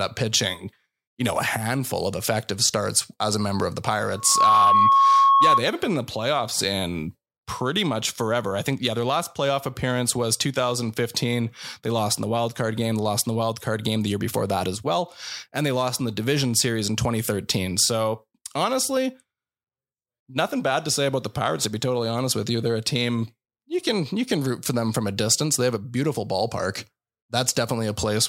up pitching. You know, a handful of effective starts as a member of the Pirates. Um, yeah, they haven't been in the playoffs in pretty much forever. I think, yeah, their last playoff appearance was 2015. They lost in the wild card game. They lost in the wild card game the year before that as well. And they lost in the division series in 2013. So honestly, nothing bad to say about the Pirates, to be totally honest with you. They're a team you can you can root for them from a distance. They have a beautiful ballpark. That's definitely a place